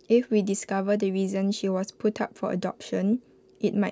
if we discover the reason she was put up for adoption IT might